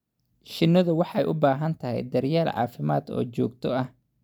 Shinnidu waxay u baahan tahay daryeel caafimaad oo joogto ah.